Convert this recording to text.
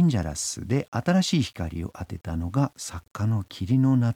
ンジャラス」で新しい光を当てたのが作家の桐野夏